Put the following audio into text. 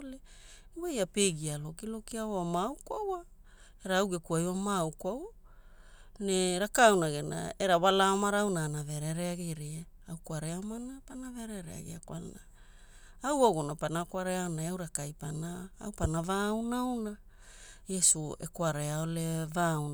Waia pe gia lokilokia wa ma aukwaua era au geku ai wa ma aukwaua. Ne rakauna gena era wala omara auna ana verereagiria? Au kwarea omana pana verere agia kwalana au iwaguna pana kwarea aonai au rakai pana ao? Au pana vaaunaauna. Iesu ekwareaole